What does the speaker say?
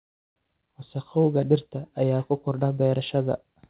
Wasakhowga dhirta ayaa ku kordha beerashada.